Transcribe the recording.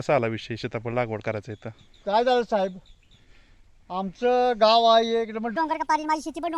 कसा आला विषय सीताफळ लागवड करायचा इथं काय झालं साहेब आमचं गाव आहे एकदम डोंगर कपारी माझी शेती पण